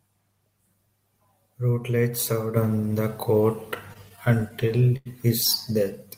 Rutledge served on the court until his death.